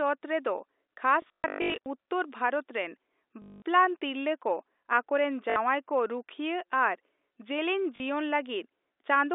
ᱪᱚᱣᱛᱷ ᱨᱮᱫᱚ ᱠᱷᱟᱥ ᱠᱟᱨᱛᱮ ᱩᱛᱛᱚᱨ ᱵᱷᱟᱨᱚᱛ ᱨᱮᱱ ᱵᱟᱯᱞᱟᱱ ᱛᱤᱨᱞᱟᱹ ᱠᱚ ᱟᱠᱚᱨᱮᱱ ᱡᱟᱶᱟᱭ ᱠᱚ ᱨᱩᱠᱷᱤᱭᱟᱹ ᱟᱨ ᱡᱮᱞᱮᱧ ᱡᱤᱭᱚᱱ ᱞᱟᱹᱜᱤᱫ ᱪᱟᱸᱫᱩ